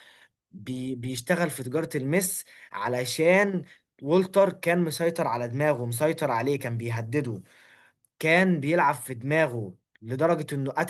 بي بيشتغل في تجارة المس علشان والتر كان مسيطر على دماغه مسيطر عليه كان بيهدده كان بيلعب في دماغه لدرجة انه قتل